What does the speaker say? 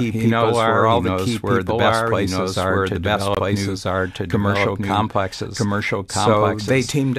He knows where all the key people are. He knows where the best places are to develop new commercial complexes. So they teamed